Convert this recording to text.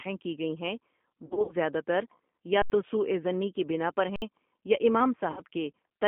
کی گئی ہیں وہ زیادہ تریاتوسوءظنی کی بناپر ہیں یاامام صاحب کے